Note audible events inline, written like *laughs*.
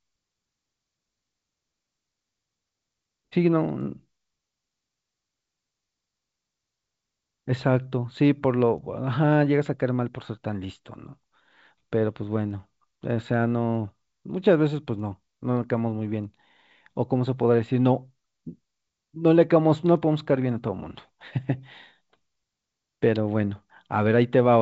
sí, no, exacto, sí, por lo, ajá, llegas a caer mal por ser tan listo, ¿no? Pero pues bueno, o sea, no, muchas veces pues no, no le caemos muy bien. O cómo se podrá decir, no, no le caemos, no podemos caer bien a todo el mundo. *laughs* Pero bueno, a ver, ahí te va